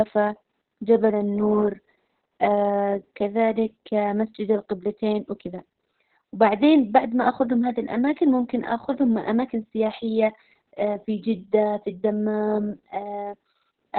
عرفة، جبل النور كذلك مسجد القبلتين وكذا، وبعدين بعد ما أخذهم هذه الأماكن ممكن أخذهم أماكن سياحية في جدة، في الدمام